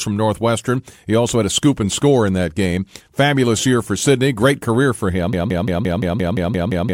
from Northwestern. He also had a scoop and score in that game. Fabulous year for Sidney, great career for him.